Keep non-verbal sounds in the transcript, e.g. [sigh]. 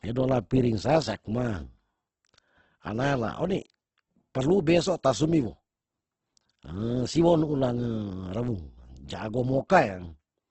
eh dola piring sa sa kuman anala oni perlu beso tasumiwo [hesitation] siwon nuulange rebung jago moka yang